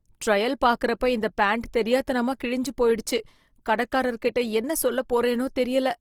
Trial பார்க்கறப்ப இந்த pant தெரியாத்தனமா கிழிஞ்சு போயிடுச்சு. கடைக்காரர்கிட்ட என்ன சொல்லப் போறேனோ தெரியல?